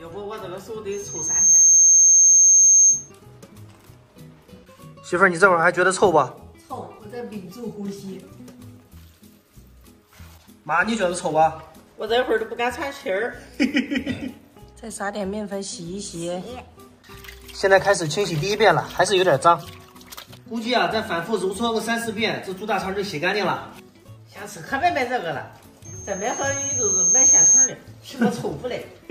要不我这个手得臭三天。媳妇，你这会儿还觉得臭不？臭，我在屏住呼吸。妈，你觉得臭不？我这会儿都不敢喘气儿。再撒点面粉，洗一洗。现在开始清洗第一遍了，还是有点脏。估计啊，再反复揉搓个三四遍，这猪大肠就洗干净了。下次可别买这个了，再买好你都是买现成的，吃了臭不赖。